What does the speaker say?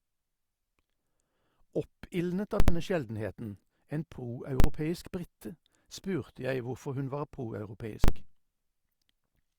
Oppildnet av denne sjeldenheten - en proeuropeisk brite - spurte jeg hvorfor hun var proeuropeisk.